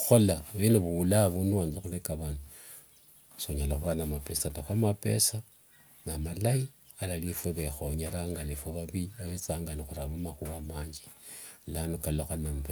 khukhola vene vo ula avundu niwanza khuvareka vandu sonyala khuva ne mapesa taa. Khi mapesa na malai alali efue khwikhonyeranga navavii nikhuethanga nikhuramo makhua manji lano kalorekhana namavi,